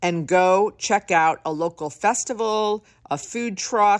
and go check out a local festival, a food truck